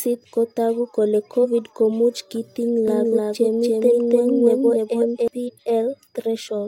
kotaku kole COVID komuch kitiny laguk chemiten ngweny nebo MPL Threshold